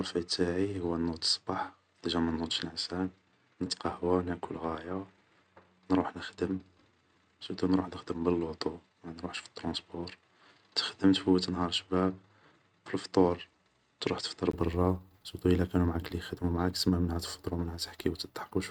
بارفي تاعي هو نوض صباح, ديجا ما نوضش نعسان, نتقهوا ناكل غاية, نروح نخدم, سورتو نروح نخدم باللوطو ما نروحش بطرونسبور, نخدم تفوت نهار شباب, فالفطور تروح تفطر برا, سيرتو الى كانو معاك الي يخدمو معاك, سما منها تفطرو منها تحكيو, تضحكو